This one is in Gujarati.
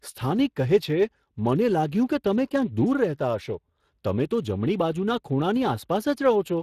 સ્થાનિક કહે છે, મને લાગ્યું કે તમે ક્યાંય દૂર રહેતા હશો. તમે તો જમણી બાજુના ખૂણાની આસપાસ જ રહો છો.